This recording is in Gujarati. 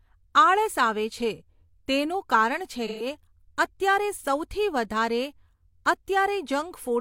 આળસ આવે છે, તેનું કારણ છે કે અત્યારે સૌથી વધારે અત્યારે જંક ફૂડ